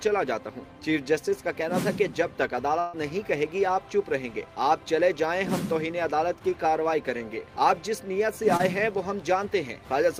چلا جاتا ہوں چیف جسٹس کا کہنا تھا کہ جب تک عدالت نہیں کہے گی آپ چپ رہیں گے آپ چلے جائیں ہم توہین عدالت کی کاروائی کریں گے آپ جس نیت سے آئے ہیں وہ ہم جانتے ہیں خواجہ